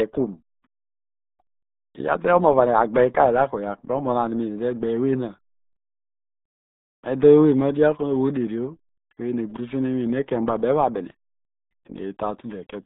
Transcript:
kekom? Iyawte omavahine agbeyke idayakume orionanime eniedegbeya eweyna medeyowei media kunu oweyna oderiyo eweyna egbreseninuwey enuekenybaw evabene eneyita tula ekete